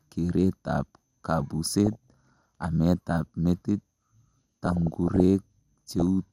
keretab kabuset, ametab metit, tang'urek